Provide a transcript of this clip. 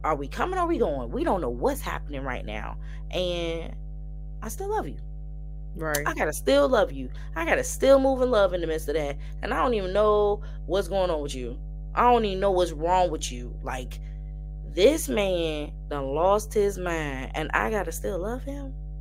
are we coming? Or are we going? We don't know what's happening right now. And I still love you. Right. I gotta still love you. I gotta still move in love in the midst of that. And I don't even know what's going on with you. I don't even know what's wrong with you. Like this man done lost his mind and I gotta still love him.